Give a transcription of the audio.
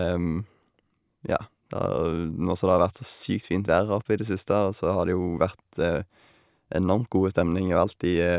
Ja, nå som det har vært så sykt fint vær her oppe i det siste, og så har det jo vært enormt god stemning overalt i